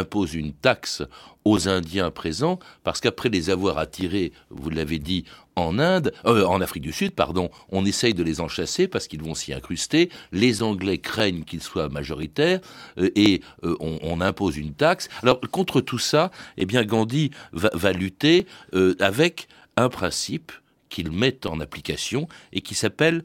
impose une taxe aux Indiens présents, parce qu'après les avoir attirés, vous l'avez dit, en Inde, euh, en Afrique du Sud, pardon, on essaye de les enchasser parce qu'ils vont s'y incruster. Les Anglais craignent qu'ils soient majoritaires euh, et euh, on, impose une taxe. Alors contre tout ça, eh bien Gandhi va lutter avec un principe qu'il met en application et qui s'appelle